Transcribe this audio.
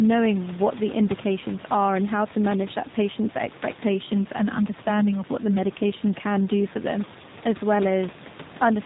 knowing what the indications are and how to manage that patient's expectations and understanding of what the medication can do for them, as well as